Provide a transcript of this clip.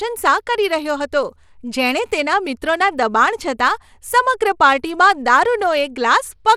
પ્રશંસા કરી રહ્યો હતો જેણે તેના મિત્રોના દબાણ છતાં સમગ્ર પાર્ટીમાં દારુનો એક ગ્લાસ